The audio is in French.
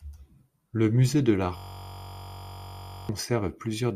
La Musée de l'art conserve plusieurs de